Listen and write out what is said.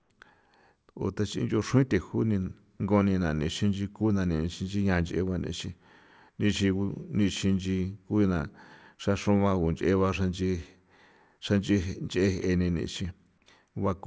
u thixi ruxruthje ni juuni nguna ne ixin mexinxin inaa nche ba nixin nchi gu xraxruan uncheba xranchi xanchi jeni ni